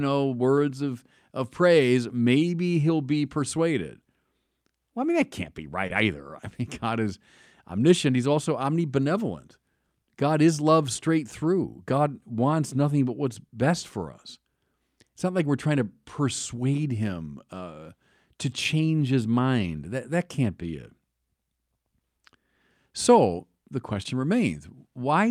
know words of of praise, maybe he'll be persuaded. Well, I mean, that can't be right either. I mean, God is omniscient, He's also omnibenevolent. God is love straight through. God wants nothing but what's best for us. It's not like we're trying to persuade Him uh, to change His mind. That, that can't be it. So the question remains why